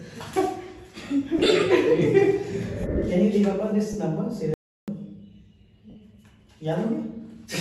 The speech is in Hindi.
Can you give up this number, serial